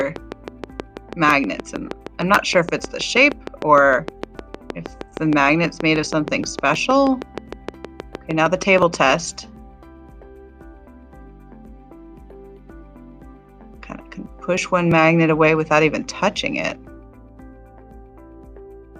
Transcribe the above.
magnets. And I'm not sure if it's the shape or if the magnet's made of something special. Okay, now the table test. Kind of can push one magnet away without even touching it.